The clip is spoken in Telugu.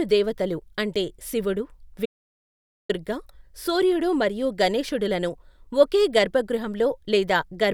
దేవతలు అంటే శివుడు, దుర్గ, సూర్యుడు మరియు గణేశుడులను ఒకే గర్భగృహంలో లేదా